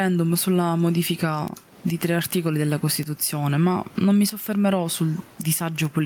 referendum sulla modifica di tre articoli della Costituzione, ma non mi soffermerò sul disagio